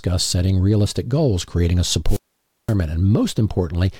discussed setting realistic goals, creating a supportive environment, and most importantly,